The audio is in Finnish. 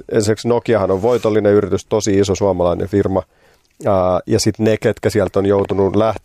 esimerkiksi Nokiahan on voitollinen yritys, tosi iso suomalainen firma. Ja sitten ne, ketkä sieltä on joutunut lähteen,